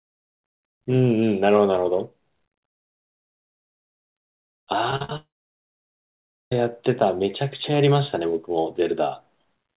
うんうん。なるほど、なるほど。あやってた。めちゃくちゃやりましたね、僕も、ゼルダ。